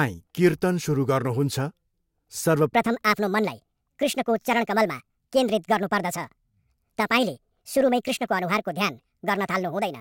कीर्तन सुरु गर्नुहुन्छ, सर्वप्रथम आफ्नो मनलाई कृष्णको चरणकमलमा केन्द्रित गर्नुपर्दछ, तपाईँले सुरुमै कृष्णको अनुहारको ध्यान गर्न थाल्नु हुँदैन।